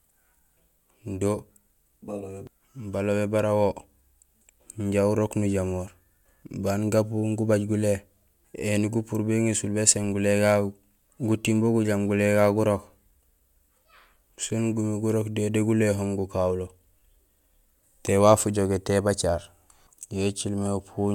do balobé bara wo inja urok nujamoor baan gapu éni gubaj gulé éni gupuur béŋésul béséén gulé gagu gutiiŋ bo gujaam gulé gagu gurok sén gumi gurok déré guléhoom gukawulo té waaf ujogé té bacaar yo écilmé upu